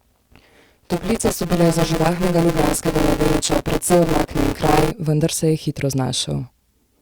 Toplice so bile za živahnega ljubljanskega mladeniča precej odmaknjen kraj, vendar se je hitro znašel.